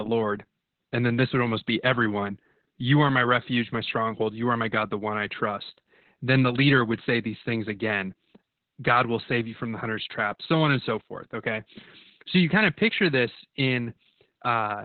Lord, and then this would almost be everyone. You are my refuge, my stronghold. You are my God, the one I trust. Then the leader would say these things again. God will save you from the hunter's trap, so on and so forth. Okay, so you kind of picture this in. Uh,